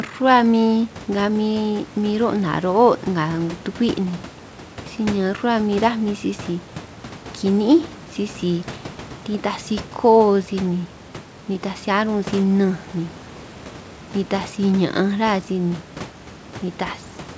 rruhua min nga min min ro' naro'o' nga 'ngo tukwi' ni, si ñaan rruhua min ráj min sisi kini'ín' sisi nitaj si koo sij ni, nitaj si achrún si nnanj, nitaj si ña'anj rá sij ni, nitaj